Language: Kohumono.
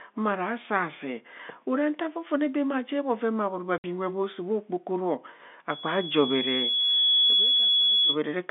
mara saa see ara nta fọfone baam bha jer bhoven bha bhoro bhavaa inwe bho saa bho kpokoro aka jobheree. Egbee ja kubha jobhere re